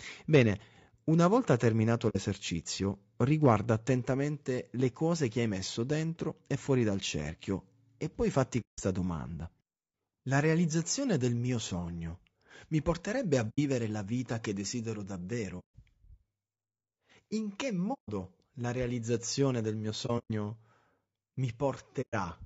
Bene, una volta terminato l'esercizio, riguarda attentamente le cose che hai messo dentro e fuori dal cerchio e poi fatti questa domanda. La realizzazione del mio sogno mi porterebbe a vivere la vita che desidero davvero? In che modo la realizzazione del mio sogno mi porterà a